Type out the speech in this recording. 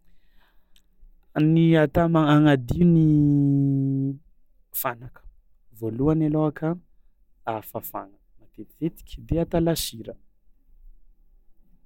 Ny ata ma- agnadio ny fanaka: voalohany alôhaka a fafagna matetitetiky de atao lasira.